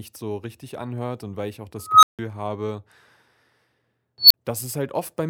nicht so richtig anhört und weil ich auch das Gefühl habe, dass es halt oft bei